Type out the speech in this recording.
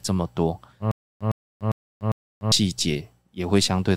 这么多。嗯细节也会相对的